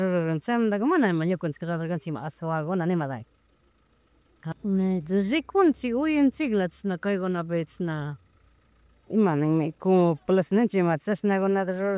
rurash chaymantaka mana ima ñukunchik rurador ima atzukuna nimadaka. Rikunchik, uyanchikla chishna kaykunapi chishna, ima ninmi ninkunami, chashnakunata